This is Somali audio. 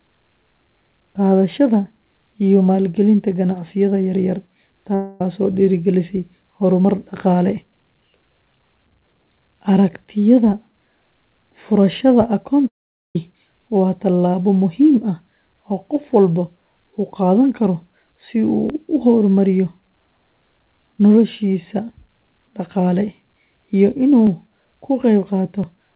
qaadashada iyo maalgelinta ganacsiyada yaryar, taasoo dhiirrigelisa horumar dhaqaale. Aragtidayda, furashada akoonto waa tallaabo muhiim ah oo qof walba uu qaadan karo si uu u hormariyo noloshiisa dhaqaale iyo inuu ka qeyb qaato